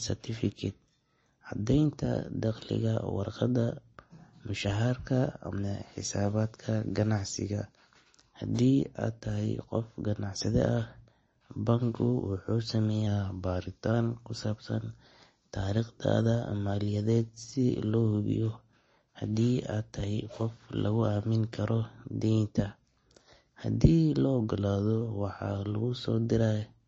certificate, caddeynta dakhligaa, warqadda mushaharka ama xisaabaadka ganacsiga haddii aad tahay qof ganacsade ah. Bank-gu wuxuu sameeyaa baaritaan ku saabsan taariikhdaada maaliyadeed si loo hubiyo haddii aad tahay qof lagu aamini karo deynta. Haddii la oggolaado, waxaa laguu soo diraa